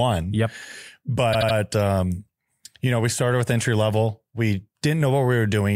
one. Yep. But, um, you know, we started with entry level. We didn't know what we were doing.